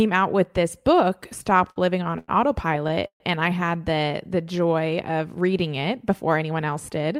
came out with this book, Stop Living on Autopilot, and I had the the joy of reading it before anyone else did.